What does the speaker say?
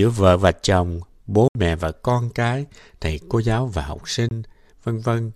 giữa vợ và chồng, bố mẹ và con cái, thầy cô giáo và học sinh, vân vân